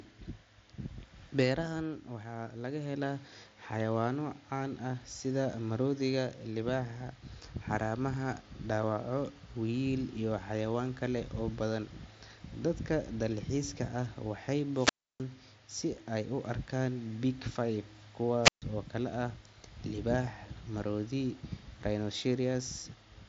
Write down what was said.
Beerahaan waxaa laga helaa xayawaano caan ah sida maroodiga, libaaxa, haramaha, dawaco, wiyil, iyo xayawaan kale oo badan. Dadka dalxiiska ah waxay si ay u arkaan Big Five, kuwaas oo kala ah libaax, maroodi, rinocerous,